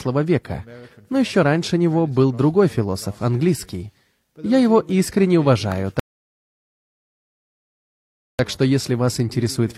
века, но еще раньше него был другой философ, английский. Я его искренне уважаю, так что если вас интересует